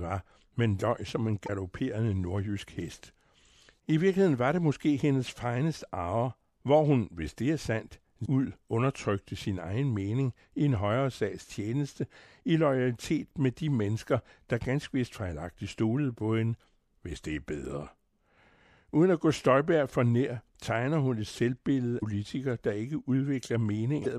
var, men løg som en galopperende nordjysk hest. I virkeligheden var det måske hendes finest arver, hvor hun, hvis det er sandt, ud undertrykte sin egen mening i en højere sags tjeneste i loyalitet med de mennesker, der ganske vist fejlagtigt stolede på hende, hvis det er bedre. Uden at gå Støjberg for nær, tegner hun et selvbillede politiker, der ikke udvikler meninger baseret